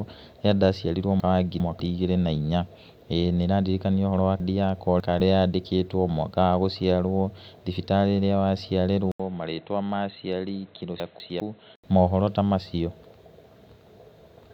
rĩrĩa ndaciarirwo mũaka wa ngiri igĩrĩ na inya, na ĩrandirikania kandi yakwa ũrĩa ĩrandĩkĩtwo, mwaka wa gũciarwo, thibitarĩ ĩrĩa waciarĩrwo, marĩtwa ma aciari, kiro ciaku, mohoro ta macio.